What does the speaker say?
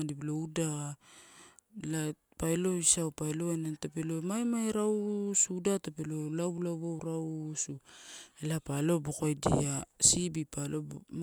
dipalo uda ela pa eloisau, pa eloaina ela, tape lo maemae rausu, uda tape lo laulauou rausu elai pa alobokodia, sibi pa alo